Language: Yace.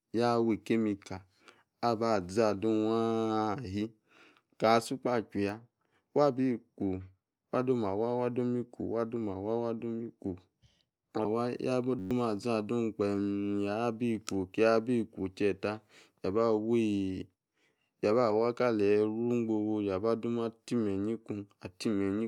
ya wii chemical aba za dun waa ahi. Ka sugba ajuya wabi ku, wa doma wa wa domi kuva wa yoma za dun gbem ya bi ku. Kia bi ku cheta, yabi wii ni kale̱ iru igbofu. Yaba dom ati me̱nyi ikun ati meyi